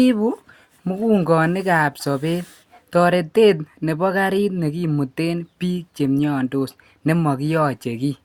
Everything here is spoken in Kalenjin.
mugungonik ap sobet, toretet nebo gariit nekimuten biik che mnyondos nemokiyache kii.